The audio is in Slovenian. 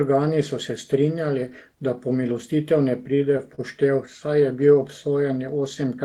organi so se strinjali, da pomilostitev ne pride v poštev, saj je bil obsojeni osemkrat